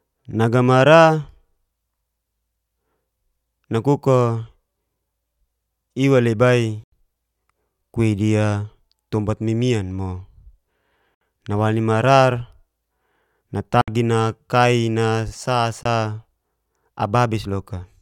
naga mara nakuk'o iwa lebai kuwi ni tompat mimian mo. Nawal ni marar natagi nakai na sa'sa ababis loko,